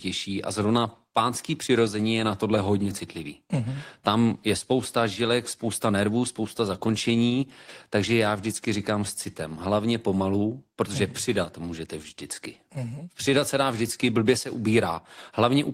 a zrovna pánský přirození je na tohle hodně citlivý. Mm-hmm. Tam je spousta žilek, spousta nervů, spousta zakončení, takže já vždycky říkám s citem, hlavně pomalu, protože mm-hmm. přidat můžete vždycky. Mm-hmm. Přidat se dá vždycky, blbě se ubírá. Hlavně u